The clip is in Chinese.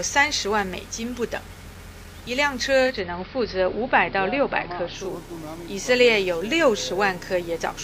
三十万美金不等。一辆车只能负责五百到六百棵树。以色列有六十万棵椰枣